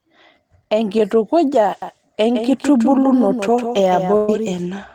Eitukuja enkitubulunoto eabori ena